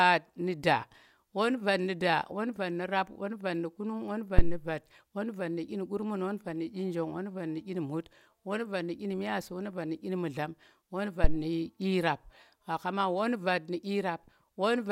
nu̱ da, won vat nu̱ da, won vat nu̱ rap, won vat nu̱ kunung, won vat nu̱ vat, won vat nu̱ ɗyin gurmun, won vat nu̱ ɗyin njong, won vat nu̱, ɗyin mut, won vat nu̱ ɗyin myaasi, won vat nu̱ ɗyin mu̱dlam, won vat nu̱ ɗyirap, wa khama won vat nu̱ ɗyirap, won vat